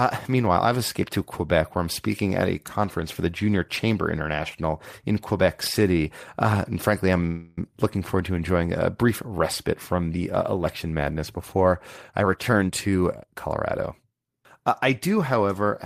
Uh, meanwhile, I've escaped to Quebec where I'm speaking at a conference for the Junior Chamber International in Quebec City. Uh, and frankly, I'm looking forward to enjoying a brief respite from the uh, election madness before I return to Colorado. Uh, I do, however,